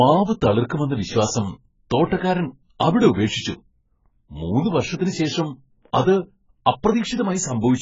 മാവ് തളിർക്കുമെന്ന വിശ്വാസം തോട്ടക്കാരൻ അവിടെ ഉപേക്ഷിച്ചു, മൂന്ന് വർഷത്തിന് ശേഷം അത് അപ്രതീക്ഷിതമായി സംഭവിച്ചു.